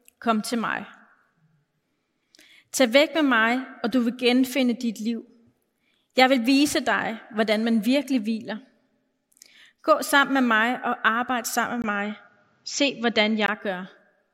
Kom til mig. Tag væk med mig, og du vil genfinde dit liv. Jeg vil vise dig, hvordan man virkelig hviler. Gå sammen med mig og arbejde sammen med mig. Se, hvordan jeg gør.